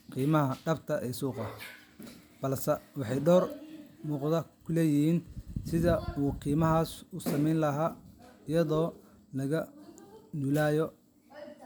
qiimaha dhabta ah ee suuqa, balse waxay door muuqda ku leeyihiin sidii uu qiimahaas u samaysmi lahaa, iyadoo laga duulayo isdhexgalka